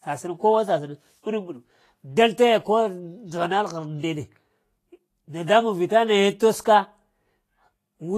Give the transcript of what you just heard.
sasəna kowa səsəna guɗu-guɗu dal taya kor njighanal ghərdi ndeɗe dadambuŋ vita naye toska,